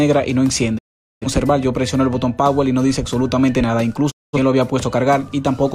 negra y no enciende. observar yo presiono el botón Power y no dice absolutamente nada, incluso lo había puesto cargar y tampoco